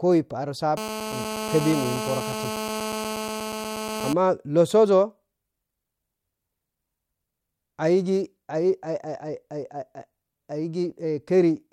koji pharo shap mu kheɓin muyi pho ro ka tei amma lotshoȝa ayighi ai-ai-ai-ai ayighi